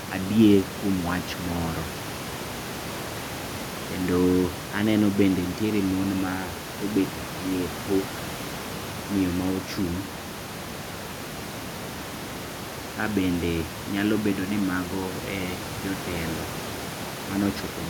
adier kuom wach moro, kendo aneno bende ntiere mon ma obet gi etok miyo maochung' kabende nyalo bedoni mago e jotelo manochoko